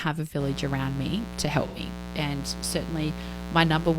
have a village around me to help me. And certainly, my number